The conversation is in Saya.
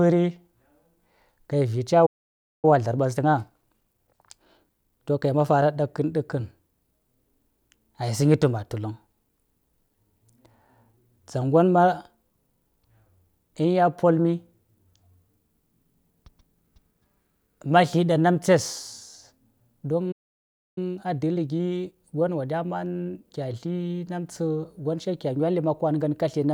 mari, ka yel zli cawa zlar ɓasta ŋa? To ka yel ma̱ fara ɗadkan-ɗikan, a yisaŋay to ma̱ tul vaŋ. Dzangon ma̱, in ya polmi:, ma̱ sla ɗa namtses, don a delli gi, gwon wo ɗya man kya sla namtsa, gwon se kya nyạlli lab kwa:ngan ka sla